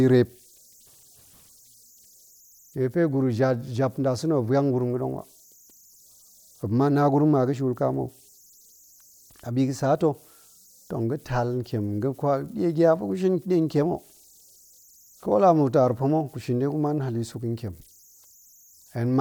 reep, nnie pe gurum jap jap nɗa sa̱na̱ muop vuang gurum ga̱ɗong ba, muop man, muop na gurum ma ga̱ shuulka mou, a bi ga̱sa ta̱ tong ga̱tal ntiem ga̱ kwal die gya buk shinɗi ntiem ho, ko la a mmuk taar pama̱ gushin degu man an suk yi ntiem. Hen